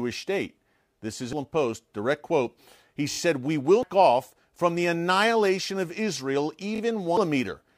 state. This is Post, direct quote. He said, We will off from the annihilation of Israel even one millimeter.